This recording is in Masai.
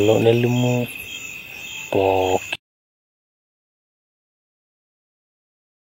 nelimu pooki